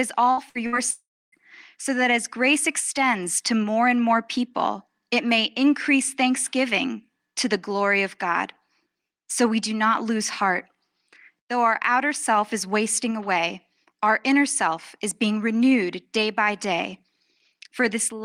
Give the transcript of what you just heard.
is all for your so that as grace extends to more and more people, it may increase thanksgiving to the glory of God. So we do not lose heart. Though our outer self is wasting away, our inner self is being renewed day by day. For this